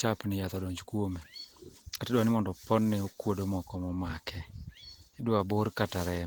ochapni yath odonj kuome kata idwa ni mondo oponne okuodo moko momake, idwa bur kata